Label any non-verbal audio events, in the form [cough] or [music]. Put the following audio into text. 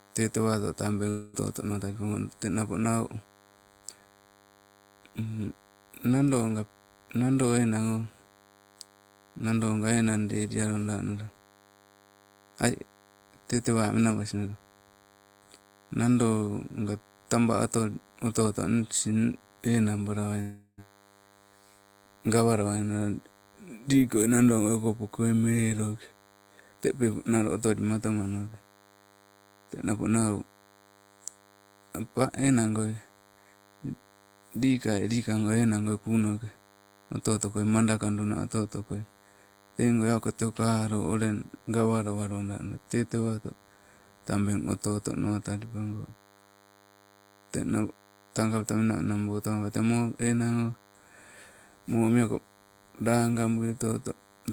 tee tewato tabeng, oto oto nala. Teng napo nau, [hesitation] nando, nando enang o, nadonga enang delialoda nala ai te tewa menabasinago. Nandonga taba otoli, oto otonis enangbalawai, gawalewainala, lii koi nadoigoi okopokoi meloke, te peepo nalo otolimatomano ke. Teng napo nau, [unintelligible] enangoi likai likangoi, enang goi kuunoke, oto otokoi madaka duna oto otokoi, te goi auka teuka alo olen gawalawalotanna tee tewato tabeng oto oto nonawa talipago, teng nau, tang kapeta menamena botawabai, teme o enang o, momiako lagabui oto oto